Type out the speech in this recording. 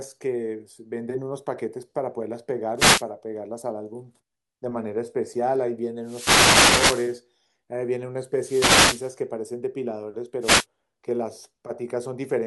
que s- venden unos paquetes para poderlas pegar, un- para pegarlas al álbum de manera especial, ahí vienen unos protectores, eh, viene una especie de pinzas que parecen depiladores, pero que las paticas son diferentes